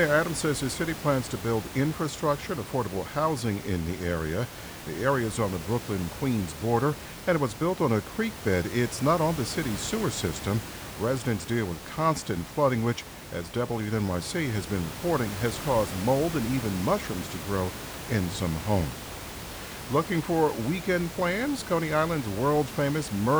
Mayor Adams says the city plans to build infrastructure and affordable housing in the area. The area is on the Brooklyn Queens border and it was built on a creek bed. It's not on the city's sewer system. Residents deal with constant flooding, which, as WNYC has been reporting, has caused mold and even mushrooms to grow in some homes. Looking for weekend plans? Coney Island's world famous